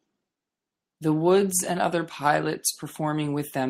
The Woods and other pilots performing with them